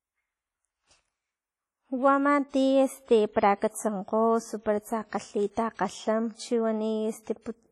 Wa ama ti este para akatsankgo osu para tsa kgalhi taakgalham chiwani este ts-